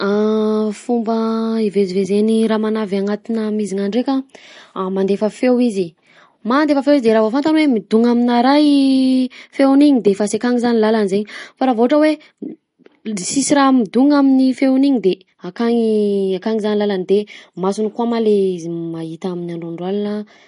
Fomba ivezivezen'ny ramanavy agnatinà mizina ndraika: a- mandefa feo izy, mandefa feo izy de raha vao fantany hoe midogna aminà raha i feony igny de efa sy akagny zany làlany zaigny fa raha vao ohatra hoe sisy raha midogna amin'ny feony igny de akagny akagny zany làlany de masony koa ma le izy mahita amin'ny androandro alina,